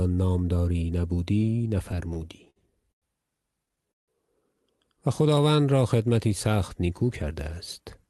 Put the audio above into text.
نامداری نبودی نفرمودی و خداوند را خدمتی سخت نیکو کرده است